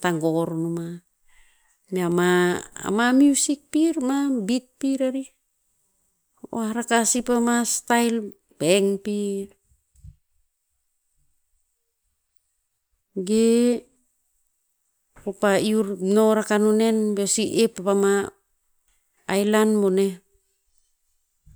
tatagor noma. Mea ma- ama miusik pir ma bit pir rarih. Oah rakah si pama style heng pir. Ge, ko pa iur no rakah no nen beo si ep pama aelan boneh,